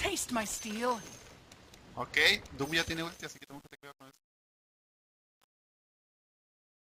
Taste my steel. Ok, Doom ya tiene ulti, así que tengo que tener cuidado con eso. On the hunt.